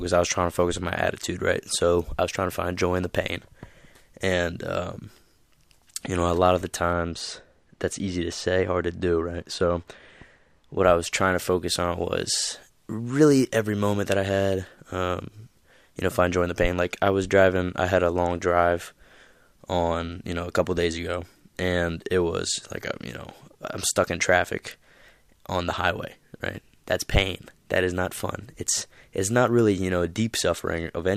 focus. I was trying to focus on my attitude, right? So I was trying to find joy in the pain. And, um, you know, a lot of the times that's easy to say, hard to do, right? So what I was trying to focus on was really every moment that I had. Um, you know, find joy in the pain. Like I was driving, I had a long drive on, you know, a couple days ago, and it was like, you know, I'm stuck in traffic on the highway, right? That's pain. That is not fun. It's it's not really you know deep suffering of any